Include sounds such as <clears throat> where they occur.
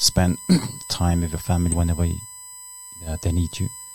spend <clears throat> time with your family whenever you, uh, they need you.